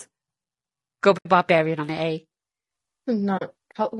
Go a bit barbarian on it, eh? Not